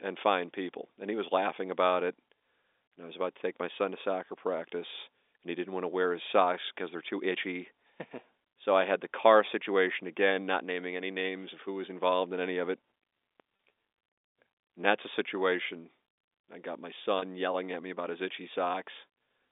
And find people. And he was laughing about it. And I was about to take my son to soccer practice, and he didn't want to wear his socks because they're too itchy. so I had the car situation again, not naming any names of who was involved in any of it. And that's a situation. I got my son yelling at me about his itchy socks.